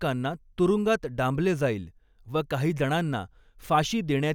अनेकांना तुरुंगात डांबले जाईल व काहीजणांना फाशी देण्यात